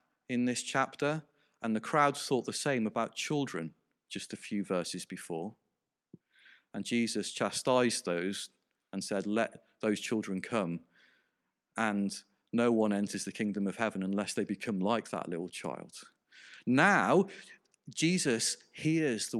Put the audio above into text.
in this chapter, and the crowds thought the same about children just a few verses before. And Jesus chastised those and said, Let those children come. And no one enters the kingdom of heaven unless they become like that little child. Now, Jesus hears the